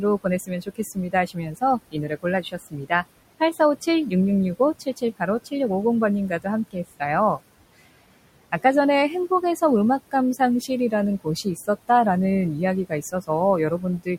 하루 보냈으면 좋겠습니다 하시면서 이 노래 골라주셨습니다. 8457-6665-7785-7650번님과도 함께 했어요. 아까 전에 행복에서 음악 감상실이라는 곳이 있었다라는 이야기가 있어서 여러분들